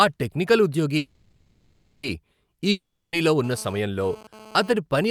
ఆ టెక్నికల్ ఉద్యోగి ఈ కంపెనీలో ఉన్న సమయంలో అతడి పని అనుభవం